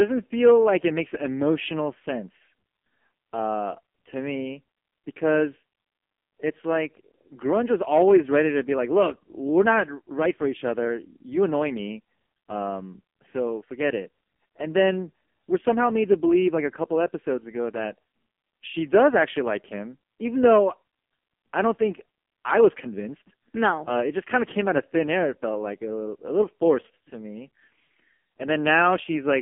doesn't feel like it makes emotional sense. Uh, to me because it's like grunge was always ready to be like, look, we're not right for each other. You annoy me. Um, so forget it. And then we're somehow made to believe like a couple episodes ago that she does actually like him, even though I don't think I was convinced. No. Uh, it just kind of came out of thin air. It felt like a little, a little forced to me. And then now she's like